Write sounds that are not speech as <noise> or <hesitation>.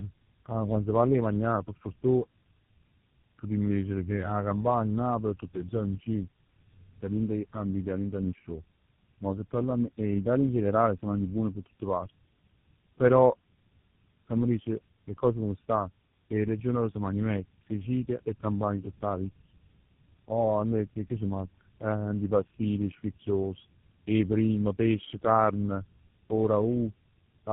quann s' parl 'e magnà p' fortun putimm dicere che 'a Campania, Napl e tutt 'e zone vicine, nun tene niente 'a invidià a niente e nisciun. Mo si parlamm 'e Italia in generale si magna buon a tutte parte, però s'amma dicere 'e cose come stann 'e regioni addo s' magna meglio Sicilia e Campania tutt 'a vita. 'O a nuje che che ci manc? Antipastini sfizios, 'e primi, pesce, carne, 'o ragu, <hesitation>